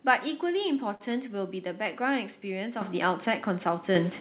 but equally important will be the background experience of the outside consultant